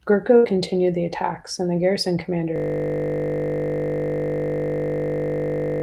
Gourko continued the attacks and the garrison commander